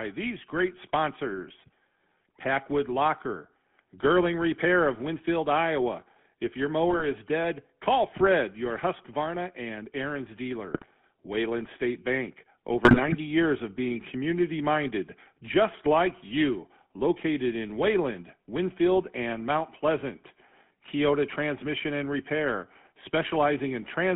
these great sponsors Packwood Locker, Girling Repair of Winfield, Iowa. If your mower is dead, call Fred, your Husqvarna and Ariens dealer. Wayland State Bank, over 90 years of being community minded, just like you, located in Wayland, Winfield, and Mount Pleasant. Keota Transmission and Repair, specializing in